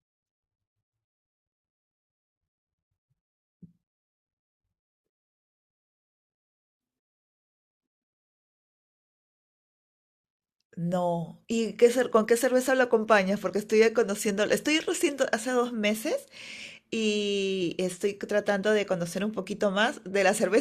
No. ¿Y qué cer- con qué cerveza lo acompañas? Porque estoy conociendo, estoy recién hace dos meses y estoy tratando de conocer un poquito más de la cerveza,